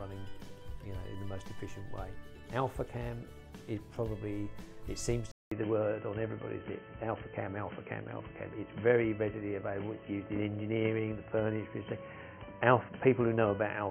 running you know, in the most efficient way. Alphacam is probably, it seems to be the word on everybody's lips, Alphacam, alpha cam, Alphacam. It's very readily available, it's used in engineering, the furniture industry. Alpha, people who know about